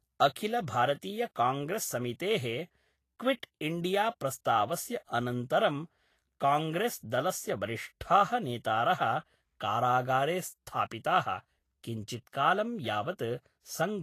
अखिलभारतीयकाङ्ग्रेस्समितेः क्विट्इण्डियाप्रस्तावस्य अनन्तरं काङ्ग्रेस्दलस्य वरिष्ठाः नेतारः कारागारे स्थापिताः, किञ्चित्कालं यावत्